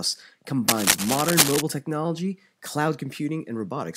combines modern mobile technology, cloud computing, and robotics